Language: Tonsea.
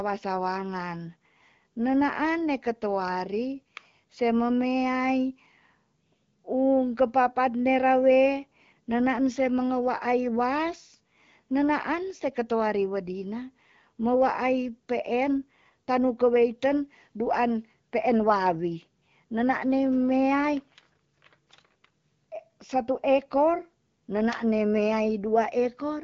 sawangan nenaan ne ketewari semame yaai ung kepapa nera we nenaan se mange wa ai was nenaan se ketuari wedina mo waai peen tanu keweiten duan peen wawi nenane mewai satu ekor nenane me ai dua ekor